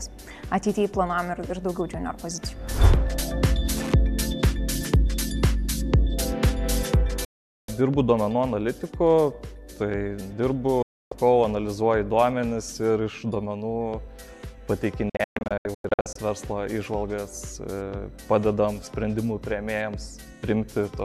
Ateityje planuojam ir, ir daugiau junior pozicijų. Dirbu duomenų analitiku, tai dirbu, tvarkau, analizuoju duomenis ir iš duomenų pateikinėjame įvairias verslo išvalgas, e, padedam sprendimų prieimėjams primti